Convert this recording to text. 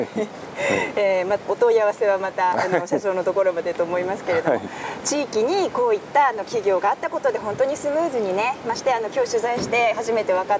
い、えー、ま、お問い合わせはまた あの社長のところまでと思いますけれども、はい、地域にこういったあの企業があったことで本当にスムーズにねましてあの今日取材して初めて分かっ